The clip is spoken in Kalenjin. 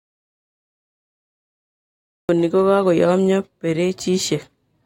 kokakoyomyo perechishek